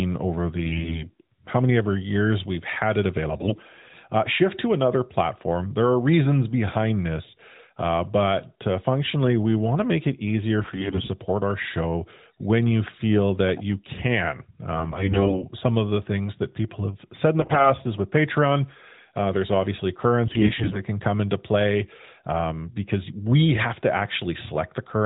over the how many ever years we've had it available. Uh, shift to another platform. There are reasons behind this, uh, but uh, functionally, we want to make it easier for you to support our show when you feel that you can. Um, I know some of the things that people have said in the past is with Patreon uh, there's obviously currency issues that can come into play um, because we have to actually select the